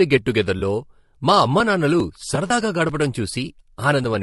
get టుగెదర్లో మా అమ్మానాన్నలు సరదాగా గడపడం చూసి